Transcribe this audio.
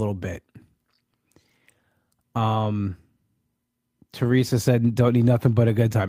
little bit um Teresa said, "Don't need nothing but a good time."